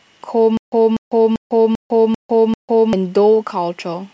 Chomel and Dough Culture